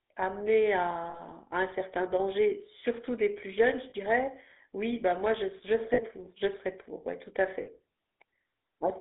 amenés à, à un certain danger, surtout des plus jeunes, je dirais, oui, bah moi je, je serais pour, je serais pour, ouais, tout à fait.